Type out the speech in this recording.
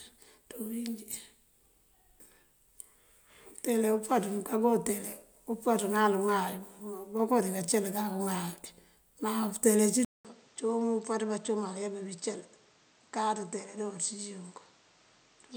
ţí bëwínjí. Utele, umpáţú mëënkaba utele, umpáţú úuŋáy booko dinká cël kak úuŋáy. Maa utele cíiţ bá ţúun báampaţ bacumal baro bicël. Pëkáaţ utele jon pëţíji unk ţí